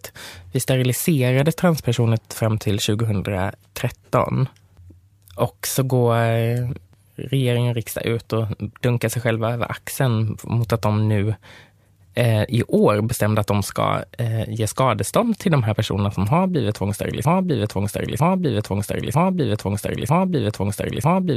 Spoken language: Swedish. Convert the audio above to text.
Vi steriliserade transpersoner fram till 2013. Och så går regering och riksdag ut och dunkar sig själva över axeln mot att de nu eh, i år bestämde att de ska eh, ge skadestånd till de här personerna som har blivit tvångssteriliserade.